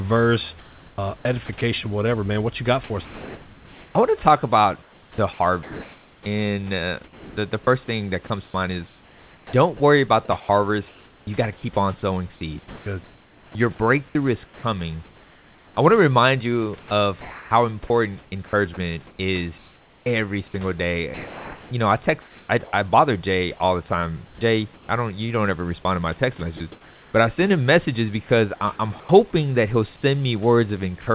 verse, uh, edification, whatever. Man, what you got for us today? I want to talk about the harvest, and uh, the the first thing that comes to mind is, don't worry about the harvest. You got to keep on sowing seeds. That's good. Your breakthrough is coming I want to remind you of how important encouragement is every single day. I, you know, I text, I, I bother Jay all the time. Jay, I don't, you don't ever respond to my text messages, but I send him messages because I, I'm hoping that he'll send me words of